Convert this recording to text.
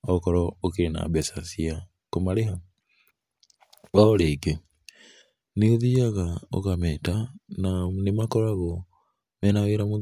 okorwo ũkĩrĩ na mbeca cia kũmarĩha. O rĩngĩ, nĩũthiga ũkameta na nĩmakoragwo mena wĩra